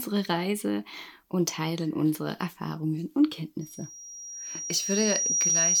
unsere Reise und teilen unsere Erfahrungen und Kenntnisse. Ich würde gleich